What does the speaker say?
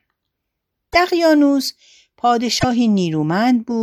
دقیانوس پادشاهی نیرومند بود